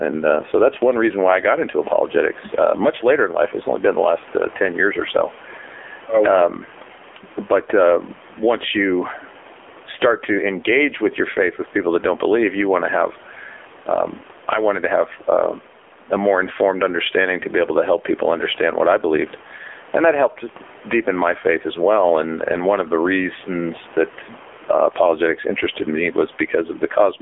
And uh, so that's one reason why I got into apologetics uh, much later in life. It's only been the last uh, ten years or so. Oh, wow. um, but uh, once you start to engage with your faith with people that don't believe, you want to have. Um, I wanted to have uh, a more informed understanding to be able to help people understand what I believed. And that helped deepen my faith as well. And and one of the reasons that uh, apologetics interested me was because of the cosmos